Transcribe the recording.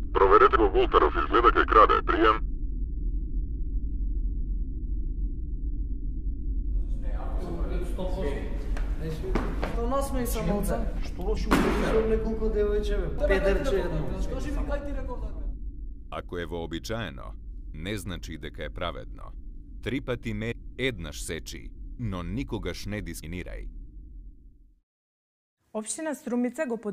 Проверете го Волтаров изгледа кај краде, пријам. Не, Масно и самоца. Што носиш у неколку девојче, педерче едно. Што ми кај ти реков така? Ако е вообичаено, не значи дека е праведно. Три пати мери, еднаш сечи, но никогаш не дискриминирај. Општина Струмица го